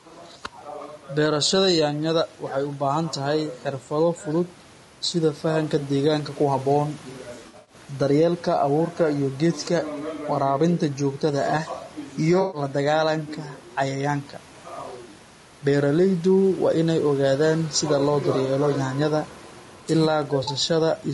Beerashada yaanyada waxay u baahan tahay xirfado fudud sida fahamka deegaanka ku habboon, daryeelka abuurka iyo geedka, waraabinta joogtada ah, iyo la dagaalanka cayayaanka. Beeraleydu waa in ay ogaadaan sida loo daryeelo yaanyada ilaa goosashada iyo